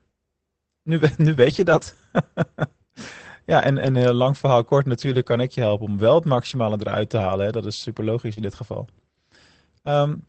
nu, nu weet je dat. ja, en, en eh, lang verhaal kort, natuurlijk kan ik je helpen om wel het maximale eruit te halen. Dat is super logisch in dit geval. Ehm,